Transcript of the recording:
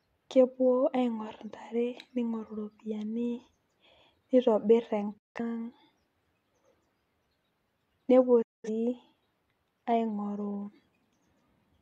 kepuo aingoru intare , ningoru iropiyiani , nitobir enkang nepuo sii aingoru